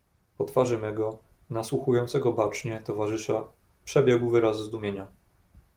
"Po twarzy mego, nasłuchującego bacznie, towarzysza, przebiegł wyraz zdumienia."